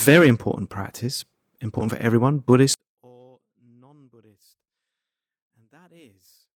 very important practice, important for everyone, Buddhist or non Buddhist, and that is